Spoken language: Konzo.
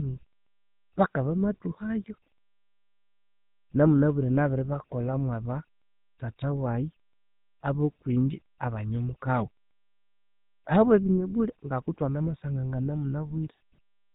paka bamathuhayo. Namunabire nabiribakolhamu mwaba thatha waghe abakwingye abanyamukawu ahabwa binywe bulhe ngakuthwanamasangangana munabire